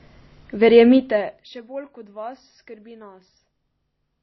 Verjemite, še bolj kot vas skrbi nas!